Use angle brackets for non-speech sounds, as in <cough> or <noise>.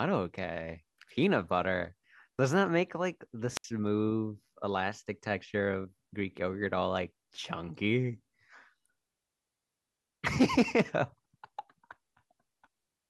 okay. Peanut butter. Doesn't that make like the smooth, elastic texture of Greek yogurt all like chunky? <laughs>